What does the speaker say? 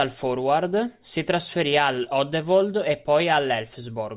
al Forward, si trasferì all'Oddevold e poi all'Elfsborg.